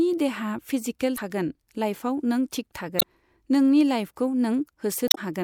देहा फिजिकेल थागोन, लाइफआव नों थिग थागोन, नोंनि लाइफखौ नों होसोनो हागोन।